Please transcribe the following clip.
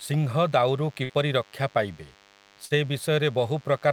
ସିଂହ ଦାଉରୁ କିପରି ରକ୍ଷା ପାଇବେ, ସେ ବିଷୟରେ ବହୁ ପ୍ରକାର